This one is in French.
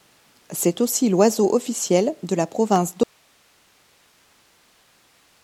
C’est aussi l’oiseau officiel de la province